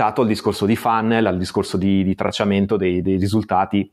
al discorso di funnel, al discorso di, di tracciamento dei, dei, risultati.